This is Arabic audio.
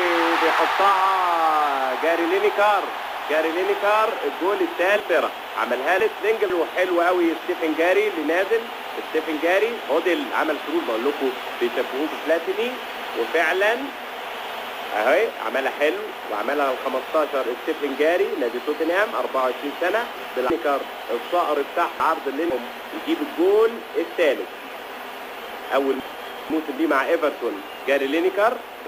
وبيحطها جاري لينيكار جاري لينيكار الجول الثالث لانجلترا عملها له حلوه قوي ستيفن جاري اللي نازل ستيفن جاري هودل عمل سرور بقول لكم بيشبهوه بفلاتيني وفعلا اهي عملها حلو وعملها ال 15 ستيفن جاري نادي توتنهام 24 سنه بالعرض لينيكر الصقر بتاعهم يجيب الجول الثالث اول موسم ليه مع ايفرتون جاري لينيكر